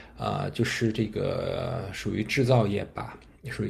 啊、呃就是这个属于制造业吧，属于